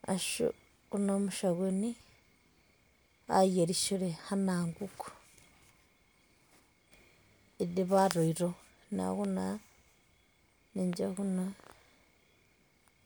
ashu, kuna mushakwani aayierishore anaa nkuk, idipa aatoito neeku naa ninche kuna.